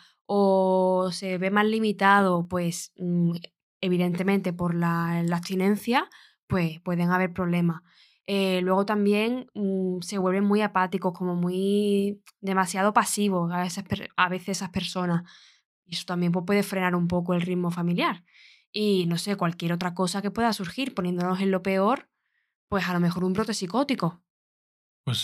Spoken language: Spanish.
o se ve más limitado, pues mm, evidentemente por la, la abstinencia, pues pueden haber problemas. Eh, luego también mm, se vuelven muy apáticos, como muy demasiado pasivos a, veces a veces esas personas. Y eso también pues, puede frenar un poco el ritmo familiar. Y no sé, cualquier otra cosa que pueda surgir poniéndonos en lo peor, pues a lo mejor un brote psicótico. Pues